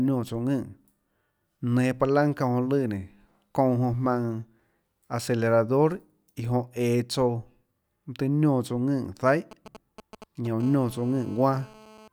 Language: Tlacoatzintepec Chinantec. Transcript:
niónã tsouã ðønè nenå palanca jonã lùã nénå çounã jonã jmaønã acelerador iã jonã eå tsouã mønâ tøhê niónã tsouã ðønè zaihà ñanã uã niónã tsouã ðønè guanâ